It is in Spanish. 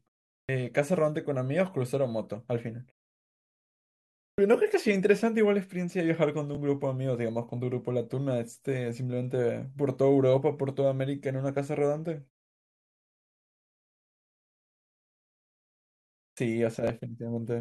eh, casa rodante con amigos, crucero o moto, al final. Porque no crees que sea interesante igual la experiencia de viajar con un grupo de amigos, digamos, con tu grupo La Tuna, este, simplemente por toda Europa, por toda América en una casa rodante. Sí, o sea, definitivamente.